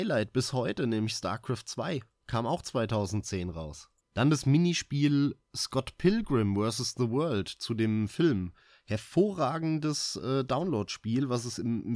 Highlight bis heute, nämlich StarCraft 2, kam auch 2010 raus. Dann das Minispiel Scott Pilgrim vs. The World zu dem Film. Hervorragendes äh, Download-Spiel, was es im,